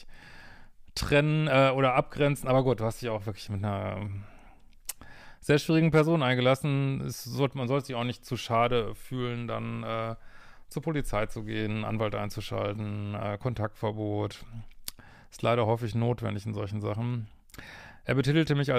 trennen äh, oder abgrenzen. Aber gut, du hast dich auch wirklich mit einer ähm, sehr schwierigen Person eingelassen. Es sollte, man sollte sich auch nicht zu schade fühlen, dann äh, zur Polizei zu gehen, Anwalt einzuschalten, äh, Kontaktverbot. Ist leider häufig notwendig in solchen Sachen. Er betitelte mich